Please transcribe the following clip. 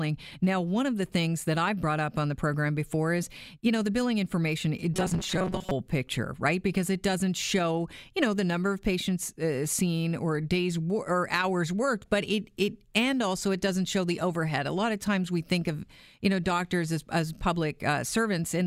Now, one of the things that I've brought up on the program before is, you know, the billing information, it doesn't show the whole picture, right? Because it doesn't show, you know, the number of patients uh, seen or days wo- or hours worked, but it, it, and also it doesn't show the overhead. A lot of times we think of, you know, doctors doctors as, as public uh, servants, and